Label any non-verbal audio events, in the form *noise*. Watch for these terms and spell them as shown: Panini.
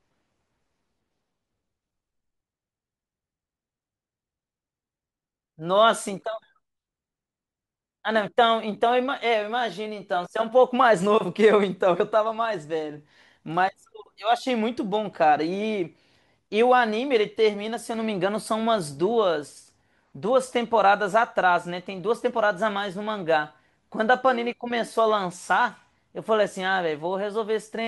Nossa, então. Ah, não, então, então eu ima- é, eu imagino então. Você é um pouco mais *laughs* novo que eu, então. Eu tava mais velho. Mas eu eu achei muito bom, cara. E E o anime, ele termina, se eu não me engano, são umas duas, duas temporadas atrás, né? Tem duas temporadas a mais no mangá. Quando a Panini começou a lançar, eu falei assim, ah, velho, vou resolver esse trem